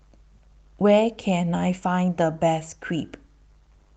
Where Can I Find The Best Crepe